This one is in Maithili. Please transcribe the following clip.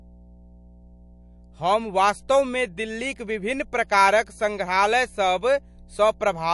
हम वास्तव मे दिल्लीक विभिन्न प्रकारक सङ्ग्रहालयसभ सँ प्रभावित